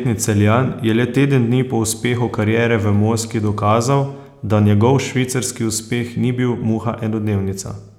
Celjan je le teden dni po uspehu kariere v Moskvi dokazal, da njegov švicarski uspeh ni bil muha enodnevnica.